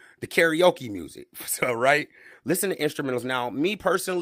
the karaoke music. So, right? Listen to instrumentals. Now, me personally,